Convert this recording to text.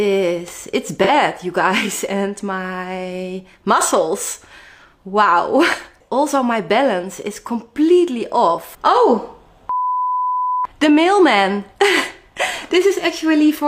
is it's bad you guys and my muscles wow also my balance is completely off oh the mailman this is actually for